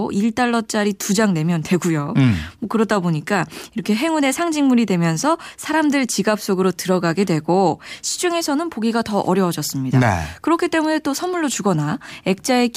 1달러짜리 두 장 내면 되고요. 음. 뭐 그러다 보니까 이렇게 행운의 상징물이 되면서 사람들 지갑 속으로 들어가게 되고 시중에서는 보기가 더 어려워졌습니다. 네. 그렇기 때문에 또 선물로 주거나 액자에